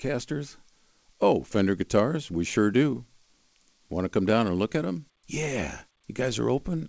Stratocasters? Oh, Fender guitars? We sure do. Want to come down and look at them? Yeah. You guys are open?